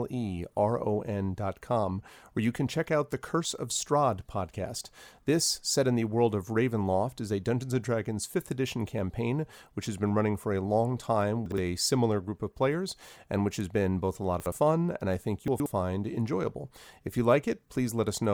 E R O N.com, where you can check out the Curse of Strahd podcast. This, set in the world of Ravenloft, is a Dungeons and Dragons 5th edition campaign, which has been running for a long time with a similar group of players, and which has been both a lot of fun and I think you will find enjoyable. If you like it, please let us know